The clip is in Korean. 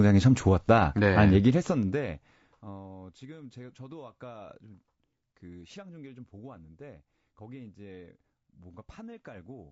참 좋았다 라는 네. 얘기를 했었는데 어 지금 제가 저도 아까 좀그 시향 중계를 좀 보고 왔는데 거기에 이제 뭔가 판을 깔고